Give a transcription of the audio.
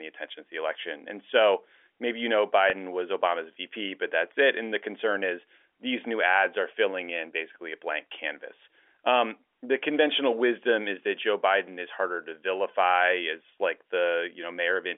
attention to the election. And so maybe you know Biden was Obama's VP, but that's it. And the concern is these new ads are filling in basically a blank canvas. Um, the conventional wisdom is that Joe Biden is harder to vilify as like the you know mayor of